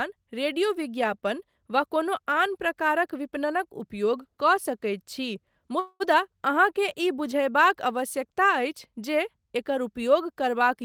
radio विज्ञापन वा कोनो आन प्रकारक विपणनक उपयोग कऽ सकैत छी मुदा अहाँकेँ ई बुझयबाक आवश्यकता अछि जे एकर उपयोग करबाक